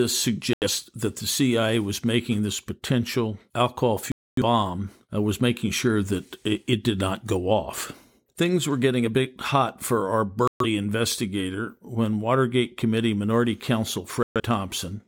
this suggests that the CIA was making this potential alcohol fueled bomb, uh, was making sure that it, it did not go off. Things were getting a bit hot for our burly investigator when Watergate Committee Minority Counsel Fred Thompson,